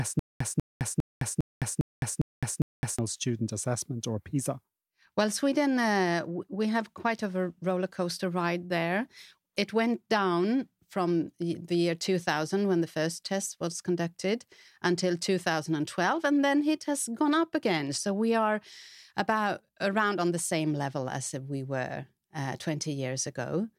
Student Assessment or PISA? Well, Sweden, uh, we have quite of a roller coaster ride there. It went down from the year 2000 when the first test was conducted until 2012 and then it has gone up again so we are about around on the same level as we were uh, 20 years ago